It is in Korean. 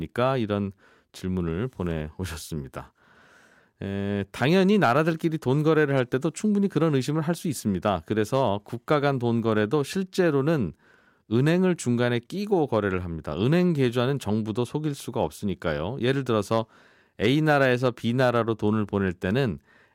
믿습니까? 이런 질문을 보내오셨습니다. 에, 당연히 나라들끼리 돈 거래를 할 때도 충분히 그런 의심을 할 수 있습니다. 그래서 국가 간 돈 거래도 실제로는 은행을 중간에 끼고 거래를 합니다. 은행 계좌는 정부도 속일 수가 없으니까요. 예를 들어서 A 나라에서 B 나라로 돈을 보낼 때는